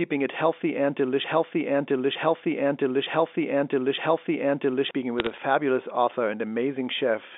keeping it healthy and delicious speaking with a fabulous author and amazing chef